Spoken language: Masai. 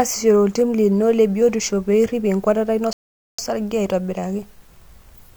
Taasishore oltim lino lebiotisho pee irip enkuatata ino osarge aitobiraki.